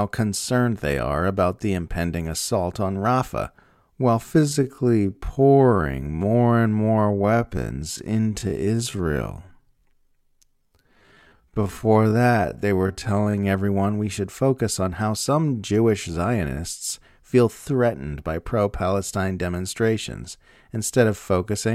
concerned they are about the impending assault on Rafah, while physically pouring more and more weapons into Israel. Before that, they were telling everyone we should focus on how some Jewish Zionists feel threatened by pro Palestine demonstrations instead of focusing